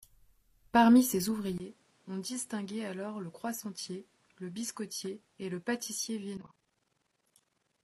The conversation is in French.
Parmi ces ouvriers, on distinguait alors le croissantier, le biscottier et le pâtissier-viennois.